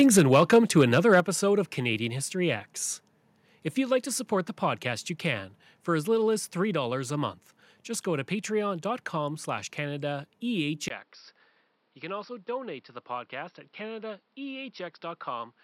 and welcome to another episode of Canadian History Ehx. If you'd like to support the podcast, you can for as little as $3 a month. Just go to patreon.com/canadaehx. You can also donate to the podcast at canadaehx.com